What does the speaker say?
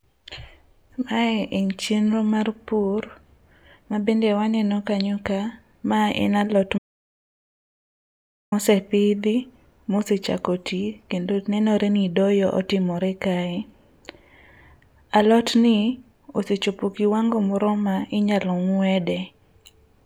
Mae en chenro mar pur mabende waneno kanyo ka mae en alot mosepidhi mosechako ti kendo nenore ni doyo otimore kae. Alotni osechopo kiwango moro ma inyalo ng'wede.